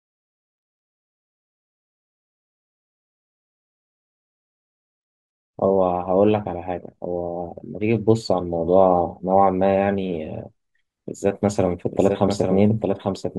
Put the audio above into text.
هو هقول لك على حاجة هو لما تيجي تبص على الموضوع نوعا ما يعني آه، بالذات مثلا في التلات خمسة اتنين